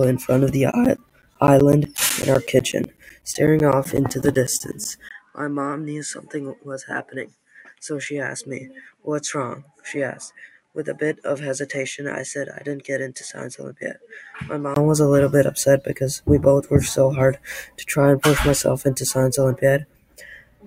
in front of the island in our kitchen, staring off into the distance. My mom knew something was happening, so she asked me, What's wrong? She asked. With a bit of hesitation, I said I didn't get into Science Olympiad. My mom was a little bit upset because we both worked so hard to try and push myself into Science Olympiad,